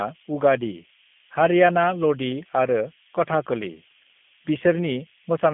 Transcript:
उगादि, हारियाना लदि आरो कथाकली। बिसोरनि